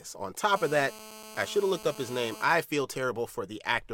this. On top of that, I should have looked up his name. I feel terrible for the actor